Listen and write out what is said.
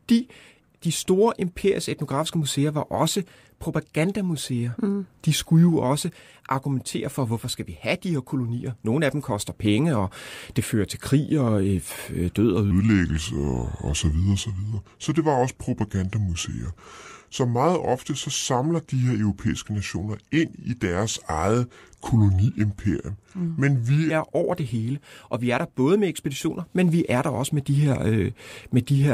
fordi de store imperiske etnografiske museer var også propagandamuseer. Mm. De skulle jo også argumentere for, hvorfor skal vi have de her kolonier? Nogle af dem koster penge, og det fører til krig og øh, øh, død og ødelæggelse og, og så videre, og så videre. Så det var også propagandamuseer. Så meget ofte så samler de her europæiske nationer ind i deres eget koloniimperium. Mm. Men vi er over det hele, og vi er der både med ekspeditioner, men vi er der også med de her, øh, med de her